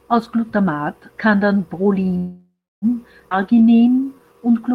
Aus Glutamat kann dann Prolin, Arginin und